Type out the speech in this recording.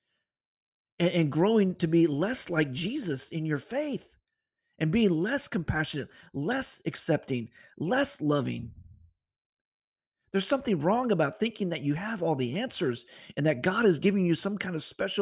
and, and growing to be less like Jesus in your faith and being less compassionate, less accepting, less loving. There's something wrong about thinking that you have all the answers and that God is giving you some kind of special